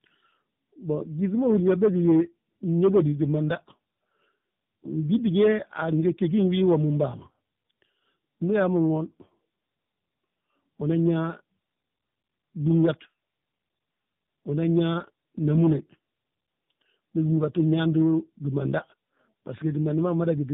mboŋ, gyíŧi ma húrin yaa bége nyóbodi gimanda, wi giti gee ange gegi wi womim bàa ma. Ndu uyaa mo ŋoon, unan yaa dúñat, unan yaa namúne, bég bindúbatu nyaanti gimanda, bbasgo gimandi ma amada gitini